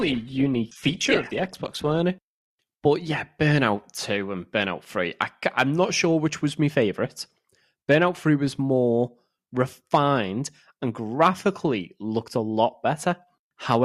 a unique feature yeah. of the Xbox, weren't it? But yeah, Burnout 2 and Burnout 3. I, am not sure which was my favourite. Burnout 3 was more refined and graphically looked a lot better. However,